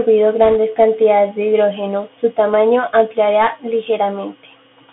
absorbido grandes cantidades de hidrógeno, su tamaño ampliará ligeramente.